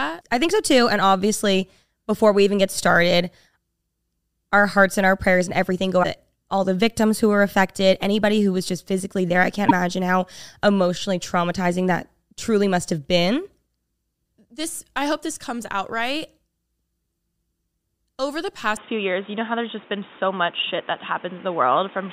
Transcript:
that. I think so too. And obviously, before we even get started, our hearts and our prayers and everything go to all the victims who were affected, anybody who was just physically there. I can't imagine how emotionally traumatizing that truly must have been. This I hope this comes out right over the past few years, you know how there's just been so much shit that happens in the world from